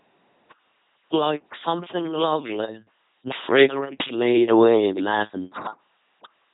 Like something lovely and fragrant laid away in lavender.